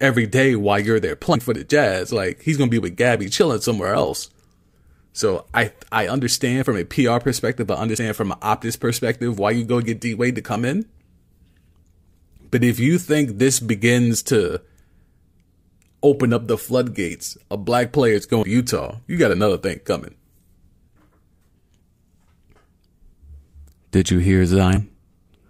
every day while you're there playing for the Jazz. Like he's gonna be with Gabby chilling somewhere else. So I I understand from a PR perspective, I understand from an optics perspective why you go get D Wade to come in. But if you think this begins to open up the floodgates of black players going to Utah, you got another thing coming. Did you hear Zion?